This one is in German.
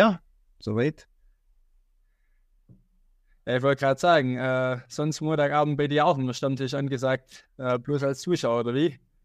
ja, soweit. ich wollte gerade sagen, äh, sonst Montagabend bei dir auch im Stammtisch angesagt, äh, bloß als Zuschauer, oder wie?